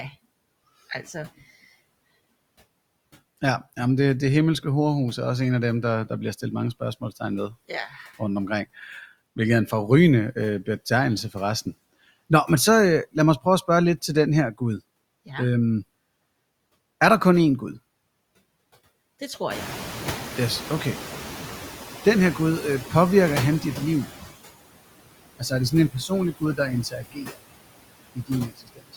altså. Ja, jamen det, det himmelske horhus er også en af dem, der, der bliver stillet mange spørgsmålstegn ved ja. rundt omkring. Hvilket er en forrygende øh, betegnelse for resten. Nå, men så øh, lad mig prøve at spørge lidt til den her Gud. Ja. Øhm, er der kun én Gud? Det tror jeg, ja. Yes, okay. Den her Gud, øh, påvirker han dit liv? Altså er det sådan en personlig Gud, der interagerer? i din eksistens?